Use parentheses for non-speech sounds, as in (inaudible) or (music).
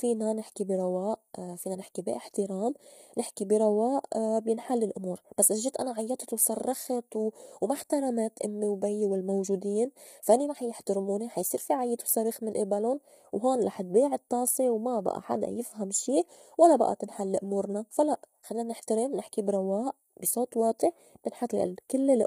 فينا نحكي بي رواء فينا نحكي بي أحترام، نحكي بي رواء (hesitation) بينحل الأمور بس إذا جيت أنا عيّطت وصرّخت و وما احترمت أمّي وبي والموجودين فا هنّي رح يحترموني حا يصير في عايط وصريخ من إبلون وهون رح اتضيع الطّاسة وما بئى حدا يفهم شي ولا بئى تنحل أمورنا فا لأ خلّينا نحترم نحكي برواء بي صوت واطي منحل كل